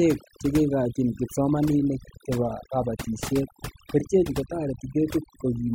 che kikochin kipsomaninik chebo kabatisiet. Kerichechu kotoreti ketit kogimit